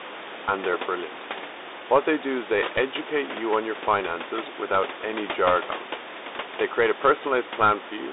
and they're brilliant. What they do is they educate you on your finances without any jargon. They create a personalized plan for you